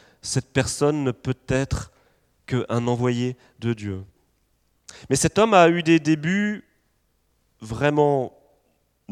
cette personne ne peut être qu'un envoyé de Dieu. Mais cet homme a eu des débuts vraiment